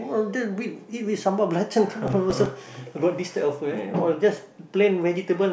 eat with sambal belacan also got this type of food or just plain vegetable